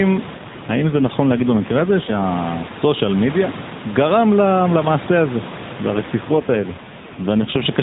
האם, האם זה נכון להגיד במקרה הזה שהסושיאל מדיה גרם למעשה הזה, לרציחות האלה? ואני חושב שקשה